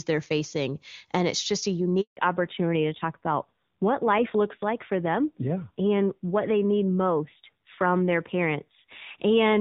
they're facing. And it's just a unique opportunity to talk about what life looks like for them yeah. and what they need most from their parents. And